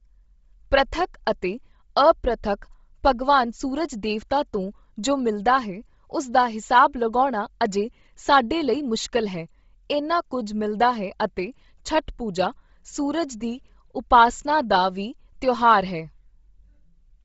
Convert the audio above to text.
ਪ੍ਰਤੱਖ ਅਤੇ ਅਪ੍ਰਤੱਖ, ਭਗਵਾਨ ਸੂਰਜ ਦੇਵਤਾ ਤੋਂ ਜੋ ਮਿਲਦਾ ਹੈ, ਉਸ ਦਾ ਹਿਸਾਬ ਲਗਾਉਣਾ ਅਜੇ ਸਾਡੇ ਲਈ ਮੁਸ਼ਕਿਲ ਹੈ, ਇੰਨਾ ਕੁੱਝ ਮਿਲਦਾ ਹੈ ਅਤੇ ਛਠ ਪੂਜਾ, ਸੂਰਜ ਦੀ ਉਪਾਸਨਾ ਦਾ ਵੀ ਤਿਉਹਾਰ ਹੈ।